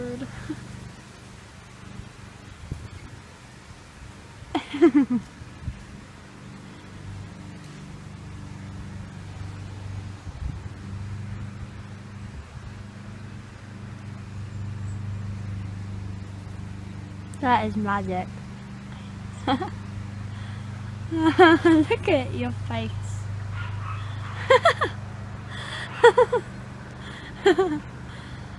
that is magic. Look at your face.